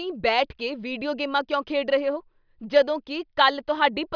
ਬੈਠ ਕੇ ਵੀਡੀਓ ਗੇਮਾਂ ਕਿਉਂ ਖੇਡ ਰਹੇ ਹੋ? ਜਦੋਂ ਕੀ ਕੱਲ੍ਹ ਤੁਹਾਡੀ